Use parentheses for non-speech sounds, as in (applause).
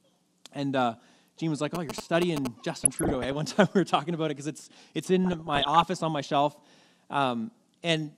and uh, Gene was like, "Oh, you're studying Justin Trudeau." Eh? (laughs) One time we were talking about it because it's it's in my office on my shelf, um, and